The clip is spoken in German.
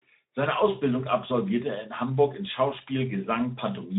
Seine Ausbildung absolvierte er in Hamburg in Schauspiel, Gesang, Pantomime